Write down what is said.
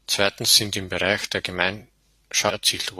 Zweitens sind im Bereich der Gemeinschaftszuschüsse erzielt